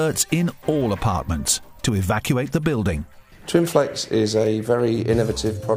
alerts in all apartments to evacuate the building. TwinFlex is a very innovative